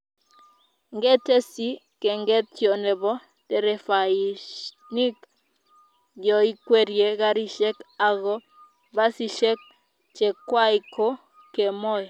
ngetesyi kengetyo nebo nderefainik yoikwerie karishek ago basishek chekwai ko kemoi